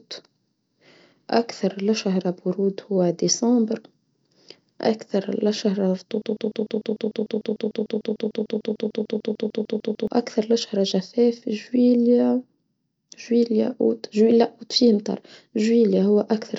أكثر لو الشهرة برود هو ديسمبر أكثر الشهرة رطوبة أكثر الشهرة جفاف جوليا أوت جوليا هو أكثر